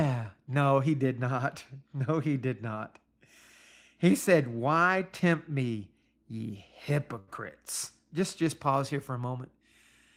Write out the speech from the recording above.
No, he did not. No, he did not. He said, Why tempt me, ye hypocrites? Just just pause here for a moment